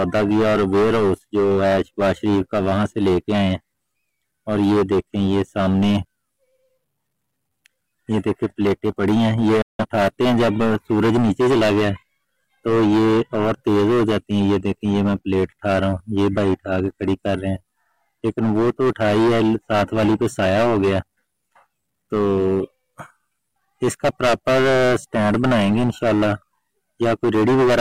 सौदा किया और वेयर हाउस जो है शबाज शरीफ का वहाँ से लेके आए और ये देखें ये सामने ये देखें प्लेटें पड़ी हैं ये उठाते हैं जब सूरज नीचे चला गया तो ये और तेज़ हो जाती हैं ये देखें ये मैं प्लेट उठा रहा हूँ ये भाई उठा के खड़ी कर रहे हैं लेकिन वो तो उठाई है साथ वाली पे साया हो गया तो इसका प्रॉपर स्टैंड बनाएंगे इन या कोई रेडी वगैरह